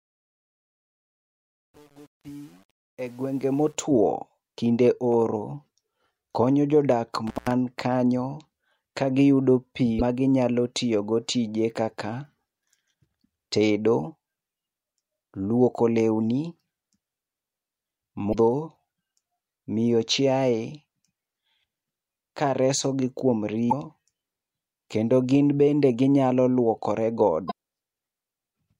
Pogo pi egwenge motwo kinde oro, konyo jodak man kanyo, kagiyudo pi maginyalo tiyogo tije kaka, tedo, luoko lewni, modho, miyo chiaye, karesogi kuom riyo, kendo gin bende ginyalo luokore godo.